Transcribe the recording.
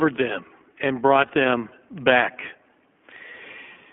them and brought them back.